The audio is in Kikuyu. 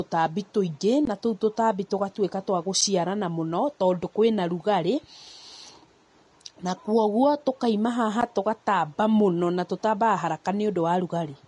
tũtambi tũingĩ, na tũu tũtambi tũgatwĩka twa gũciarana mũno, tondũ kwĩna rugarĩ, na kwoguo, tũkoima haha, tũgatamba mũno, na tũtambaga haraka nĩũndũ wa rugarĩ.